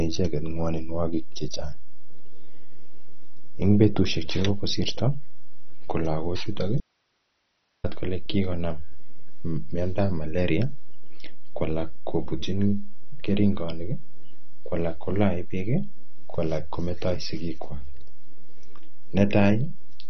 icheket ngwaninwokik chechang. Eng betushek che kokosirto, ko lagok chutok, mwaat kole kikonam myandap malaria, ko alak kobutchin keringonik, ko alak kolae beek, ko alak kometoi sigik kwaak. Netai,